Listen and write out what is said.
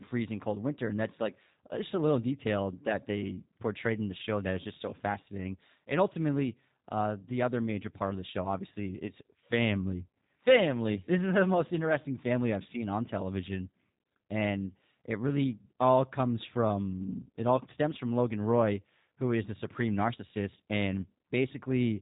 freezing cold winter." And that's like uh, just a little detail that they portrayed in the show that is just so fascinating. And ultimately, uh, the other major part of the show, obviously, is family family. This is the most interesting family I've seen on television, and it really all comes from it all stems from Logan Roy, who is a supreme narcissist, and basically